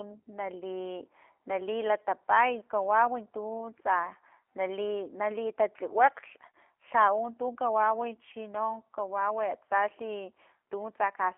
tun nali- nali latapay kawawi tu tsa nali- nali tatliwakg, lha untu kawawi chino kawaw atsalhi tu tsa